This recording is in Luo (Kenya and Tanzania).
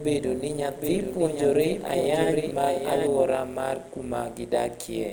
bedo ni nyathi puonjore ayanje mag aluora mar kuma gidakie.